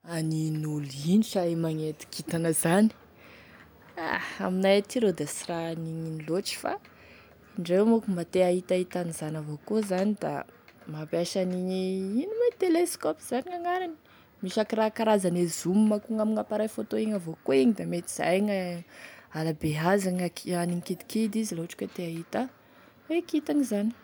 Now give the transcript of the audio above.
Anin'olo ino sa e magnety kintana zany, ha aminay aty rô da sy raha aniny ino loatry fa indreo moa koa mba te hahitahita an'izany avao koa da mampiasa an'iny ino moa i télescope zany agny gn'anarany, misy akoraha karazany e zoom akogny amin'ny appareil photo avao koa igny da mety izay gne hahabeazany aki- anigny kidikidy izy la ohatry ka te hahita gne kintany zany.